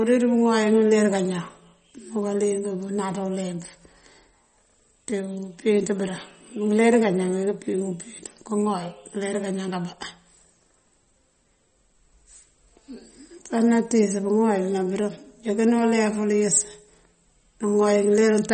pëŋooy ngëleer kañan; koka lúŋ pënaţa uleemp ţí pëpiënţ bërëm ngëleer kañan ngi këbiŋuŋ piënţ këŋooy ngëleer kañan kabá. nápaţ natíis pëŋooyul nna bërëm ujëkna uleeful yës nëŋooy ngëleer untáaja